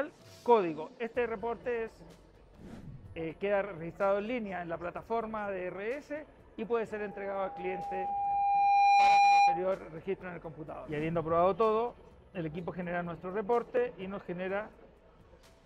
código. Este reporte eh, queda registrado en línea en la plataforma de RS y puede ser entregado al cliente para su posterior registro en el computador. Y habiendo probado todo, el equipo genera nuestro reporte y nos genera